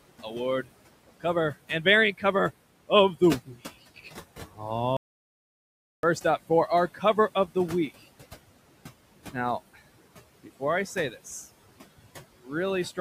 award of cover and variant cover of the week. Oh First up for our cover of the week. Now, before I say this, really